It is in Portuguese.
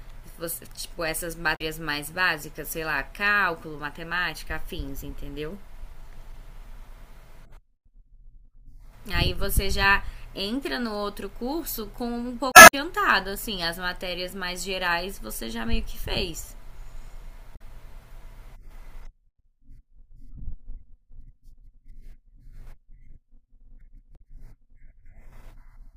Você- tipo, essas matérias mais básicas, sei lá, cálculo, matemática, afins, entendeu? Aí você já entra no outro curso com um pouco adiantado, assim, as matérias mais gerais você já meio que fez.